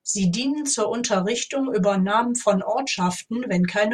Sie dienen zur Unterrichtung über Namen von Ortschaften, wenn keine